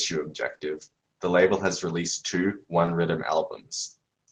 objective, the label has released two one-riddim albums.